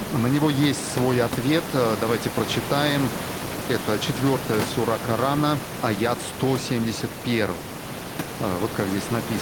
На него есть свой ответ. Э, давайте прочитаем. Это четвертая сура Корана, аят 171. Э, вот как здесь написано.